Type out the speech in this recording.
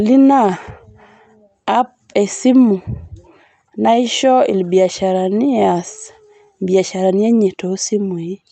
Mali naa ap e simu naisho ilbiasharani eaas imbiasharani enye too simui.